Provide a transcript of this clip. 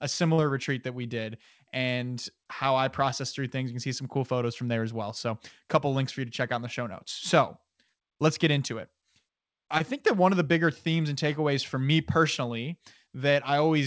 a similar retreat that we did and how I process through things. You can see some cool photos from there as well. So, a couple links for you to check out in the show notes. So, let's get into it. I think that one of the bigger themes and takeaways for me personally that I always